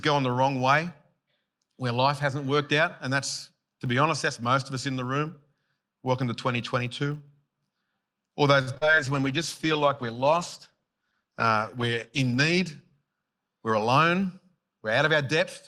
going the wrong way, where life hasn't worked out, and that's, to be honest, that's most of us in the room. Welcome to 2022. Or those days when we just feel like we're lost, uh, we're in need, we're alone, we're out of our depth.